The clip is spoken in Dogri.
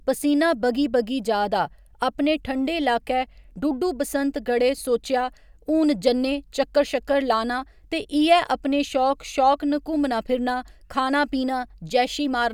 पसीना बगी बगी जा दा अपने ठंडे लाकै डुडू बसंतगढ़े सोच्चेआ हून जन्ने चक्कर शक्कर लाना ते इ'यै अपने शौक शौक न घुम्मना फिरना खाना पीना जैशी मारना।